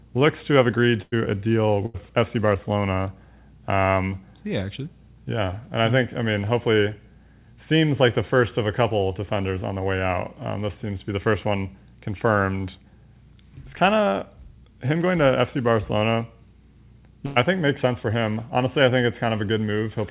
looks to have agreed to a deal with FC Barcelona. Um, yeah, actually. Yeah, and I think I mean hopefully seems like the first of a couple defenders on the way out. Um, this seems to be the first one confirmed. It's kind of him going to FC Barcelona. You know, I think makes sense for him. Honestly, I think it's kind of a good move. He'll